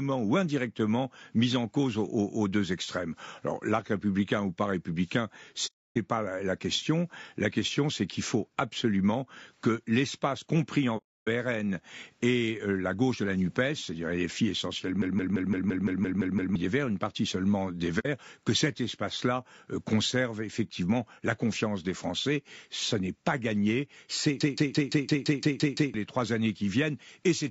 ou indirectement mises en cause aux, deux extrêmes. Alors, l'arc républicain ou pas républicain, c'est, pas la, question. La question, c'est qu'il faut absolument que l'espace compris entre le RN et euh, la gauche de la NUPES, c'est-à-dire les filles essentiellement des Verts, une partie seulement des Verts, que cet espace-là euh, conserve effectivement la confiance des Français. Ce n'est pas gagné, c'est les trois années qui viennent, et c'est